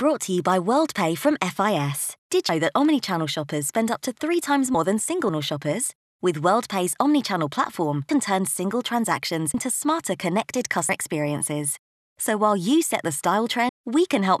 brought to you by WorldPay from FIS. Did know that omnichannel shoppers spend up to three times more than single channel shoppers? With WorldPay's omnichannel platform, can turn single transactions into smarter connected customer experiences. So while you set the style trend, we can help